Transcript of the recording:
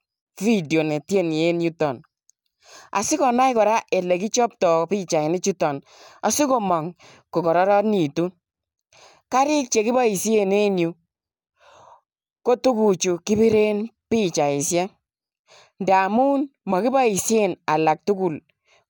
video ne tyenii en yutoon asikonai kora ele kipchaptai pichainik chutoon asikomaang ko kororonwgituun kariig che kibaisheen en Yuu ii ko tuguchuu kibireen pichaisheek ndamuun makibaisheen alaak tugul